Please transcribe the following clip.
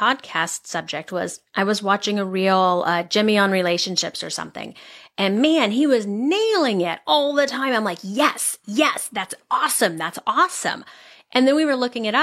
podcast subject was I was watching a reel uh, Jimmy on relationships or something, and man, he was nailing it all the time. I'm like, yes, yes, that's awesome, that's awesome. And then we were looking it up,